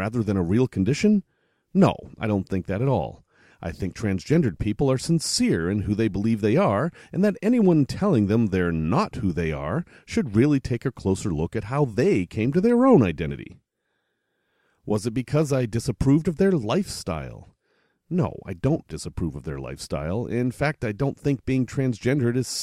rather than a real condition? No, I don't think that at all. I think transgendered people are sincere in who they believe they are, and that anyone telling them they're not who they are should really take a closer look at how they came to their own identity. Was it because I disapproved of their lifestyle? No, I don't disapprove of their lifestyle. In fact, I don't think being transgendered is